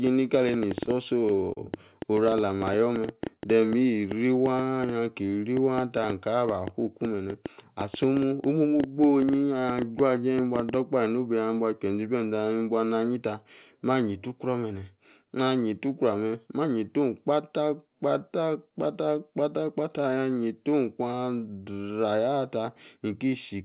nika-leini sor-sor!! oru-alama ayor-meh. then mi-ri wah ahia-ki-ri wah tah. nkaba fuku. menneh asomu. omu-ogbonyi ahia. juajei. ahia dor-ojpahe nobe ahia. bua chquaze-ibi-zeh. chin-bua nah anyi-tah. mah-nyeitu-kruor benneh. ahia nyeital-kruor ah-meh. mah-nyeito kpata-kpata. kpata-kpata kpata ahia nyeito kuan-drah-ayah tah. inki-shikreh.